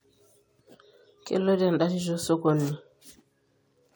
keloito enda tito sokoni